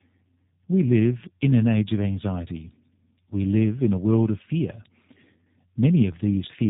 We live in an age of anxiety. We live in a world of fear. Many of these